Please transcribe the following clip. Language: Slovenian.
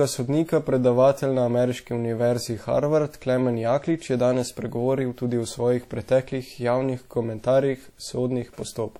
sodnika, predavatelj na ameriški univerzi Harvard, Klemen Jaklič, je danes spregovoril tudi o svojih preteklih javnih komentarjih sodnih postopkov.